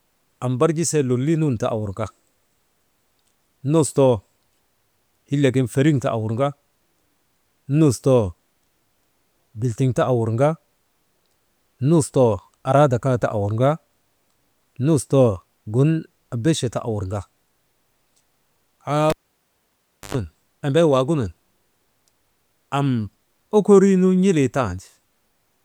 am barjee lolii nun ti awurŋa, nustoo hillegin feriŋ ta awurŋa, nustoo biltiŋ ti awurŋa, nustoo araada ka ta awurŋa, nustoo gun ebeche ta awurŋa. Haa embee waagunun, am okooriinu n̰ilii tan.